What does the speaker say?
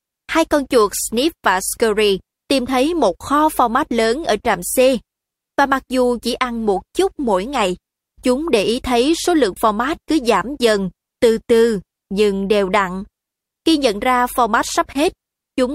Hai con chuột Sniff và Scurry tìm thấy một kho format lớn ở trạm C. Và mặc dù chỉ ăn một chút mỗi ngày, chúng để ý thấy số lượng format cứ giảm dần, từ từ, nhưng đều đặn. Khi nhận ra format sắp hết, chúng